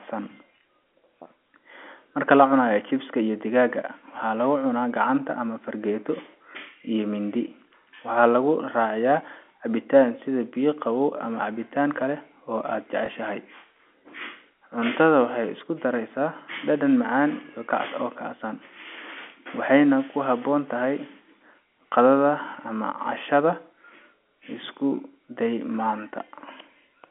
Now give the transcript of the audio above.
kacsan. Marka la cunayo, chips ka iyo digaaga waxaa lagu cunaa gacanta ama fargeeto iyo mindi. Waxaa lagu raaciyaa cabitaan sida biyo qabow ama cabitaan kale oo aad jeceshahay. Cuntadan waxay isku daraysaa dhadhan macaan iyo kacsan, waxayna ku habboon tahay qadada ama cashada. Isku day maanta.